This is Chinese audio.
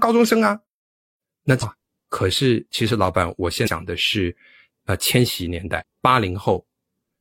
高中生啊。那啊，可是其实老板，我现讲的是，呃，千禧年代八零后